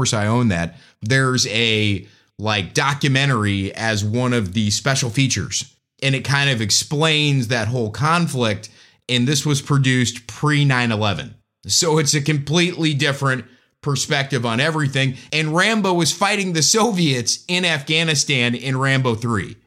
course I own that, there's a like documentary as one of the special features. And it kind of explains that whole conflict. And this was produced pre 9 11. So it's a completely different perspective on everything. And Rambo was fighting the Soviets in Afghanistan in Rambo 3.